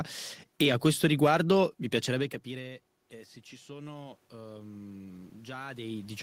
e a questo riguardo mi piacerebbe capire eh, se ci sono um, già dei, diciamo, delle